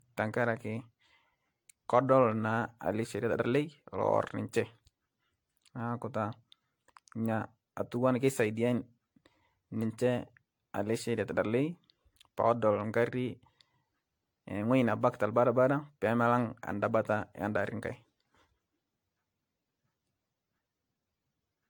tankaraki kodol na ale lcheriata darlei lowor ninche nakutaa nia atuana keisadia niche ale lcheriat darlei podol nkarin ng'oji nebaki telbarbara pemelang anda bata anda ari nkae.